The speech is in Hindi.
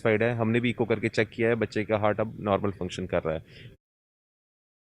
सेटिस्फाइड है हमने भी इको करके चेक किया है बच्चे का हार्ट अब नॉर्मल फंक्शन कर रहा है हमें उम्मीद है कि बच्चे की